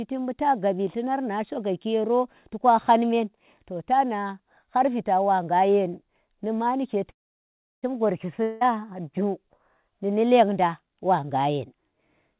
shiti, bu ta gabbi lhlunar na shogaki yero toka hhan men to tana hhar vita wa nga yern ndi ma ndike tum ghorki si da zhu ni ni lendang wa nga yen.